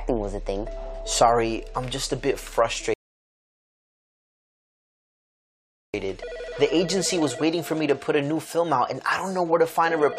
acting was a thing. Sorry, I'm just a bit frustrated. The agency was waiting for me to put a new film out and I don't know where to find a